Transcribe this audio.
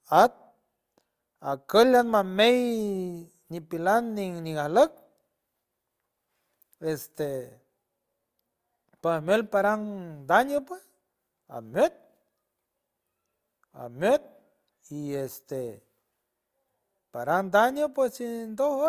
art aquelian mamey nipelau nin nigalot este palmer paran daño puej amet amet y este parandaño pues shindon